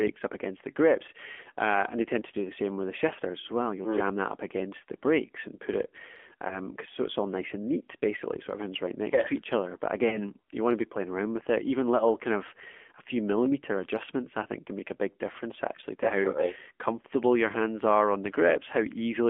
brakes up against the grips, uh, and they tend to do the same with the shifters as well. You'll mm. jam that up against the brakes and put it because um, so it's all nice and neat, basically, so everything's right next yeah. to each other. But again, you want to be playing around with it. Even little kind of a few millimeter adjustments, I think, can make a big difference actually to Definitely. how comfortable your hands are on the grips, how easily